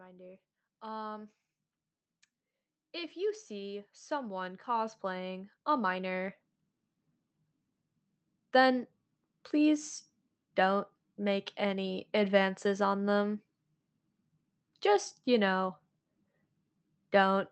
reminder. Um, if you see someone cosplaying a minor, then please don't make any advances on them. Just, you know, don't.